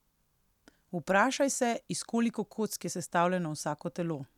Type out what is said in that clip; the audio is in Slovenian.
Vprašaj se, iz koliko kock je sestavljeno vsako telo.